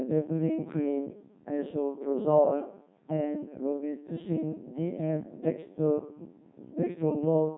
Adapalene Cream Esomeprazole and Robitussin D M